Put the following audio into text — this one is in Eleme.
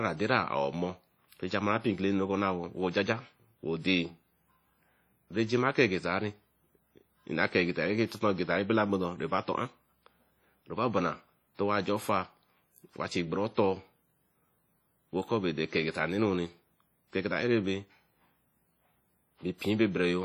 ba dey rah or mor ehu jama pinkele nnu re jaja dey rah juma sen egeta ake- egeta rah tuma ageta nor ba turra obarbanu tewa owa jar ofar, owa ehi oyo-otor wo kor egeta nnera anu arebe be impee bay bereyor